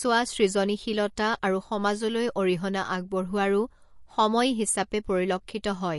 সৃজনীশীলতা আৰু সমাজলৈ অৰিহণা আগবঢ়োৱাৰো সময় হিচাপে পৰিলক্ষিত হয়।